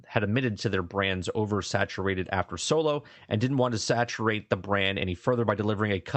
had admitted to their brand's oversaturated after Solo and didn't want to saturate the brand any further by delivering a